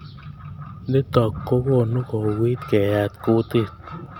Nitok kokonu kouit keyat kutit.